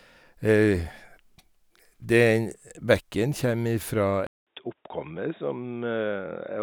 det er en Bekken kjem ifra et oppkomme som jeg